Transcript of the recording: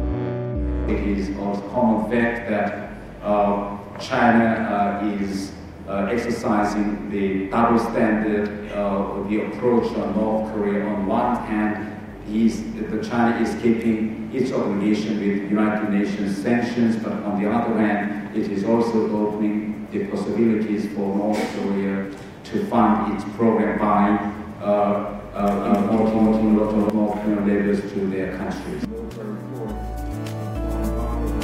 It is a common fact that uh, China uh, is uh, exercising the double standard, uh, the approach on North Korea. On one hand, he's, the China is keeping its obligation with United Nations sanctions, but on the other hand, it is also opening the possibilities for North Korea to fund its program by uh, uh, importing a lot of North Korean laborers to their countries.